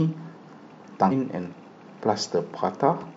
Tang Yuen and Plaster Prata